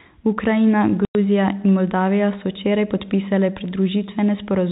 Ukrajina, Gruzija in Moldavija so včeraj podpisale pridružitvene sporazume